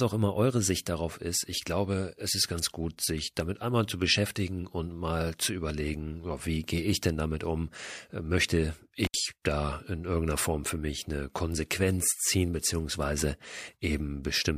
auch immer eure Sicht darauf ist, ich glaube, es ist ganz gut, sich damit einmal zu beschäftigen und mal zu überlegen, ja, wie gehe ich denn damit um? Äh, möchte ich da in irgendeiner Form für mich eine Konsequenz ziehen, beziehungsweise eben